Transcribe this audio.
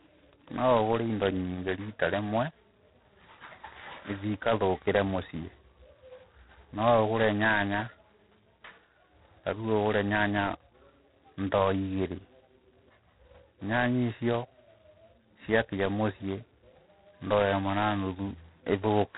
Noũgũre indo nyingĩ rita rĩmwe ithii ikathũkĩre mũciĩ, noũgũre nyanya ta rĩũ noũgũre nyanya ndoo igĩrĩ, nyanya icio ciakinya mũciĩ ndoo ĩmwe na nuthu ithũke